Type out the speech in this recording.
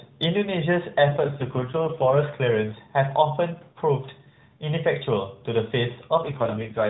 Indonesia's efforts to control forest clearance have often proved ineffectual to the face of economic